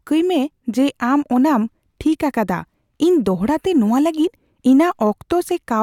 ᱴᱷᱟᱹᱣᱠᱟᱹᱭᱢᱮ ᱡᱮ ᱟᱢ ᱚᱱᱟᱟᱢ ᱴᱷᱤᱠ ᱟᱠᱟᱫᱟ ᱾ ᱤᱧ ᱫᱚᱲᱦᱟᱛᱮ ᱱᱚᱣᱟ ᱞᱟᱹᱜᱤᱫ ᱤᱧᱟᱜ ᱚᱠᱛᱚ ᱥᱮ